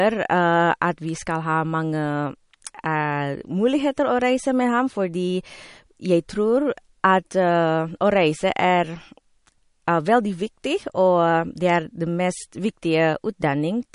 at vi skal ha mange muligheter å reise med ham, fordi jeg tror at å reise er veldig viktig, og det er det mest viktige utdanning